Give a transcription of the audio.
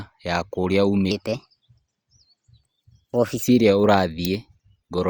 ya kũrĩa umĩte , wabici ĩrĩa ũrathiĩ, ngoroba